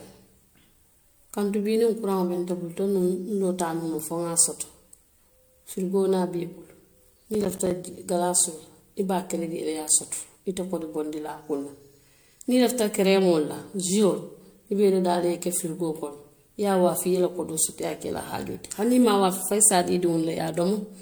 kaatu niŋ kuraŋo be nte bulu, tonbii n ŋa wo taamandi fo n ŋa a soto firikoo niŋ a be i bulu niŋ i lafita kalaasoo la i be a ke la jee le i ye a soto i te kodi bondi la a kunna, niŋ i lafita kereemoo la, sio i be i dadaa la i ye ke firikoo kono i ye a waafi i ye i la kodoo soto, i ye a ke i la haajoo ti hani i maŋ a waafi faŋ i si a dii i diŋolu la i ye a domo